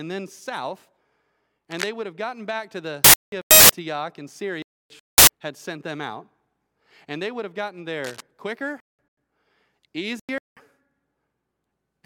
and then south, and they would have gotten back to the Antioch in Syria, had sent them out. And they would have gotten there quicker, easier,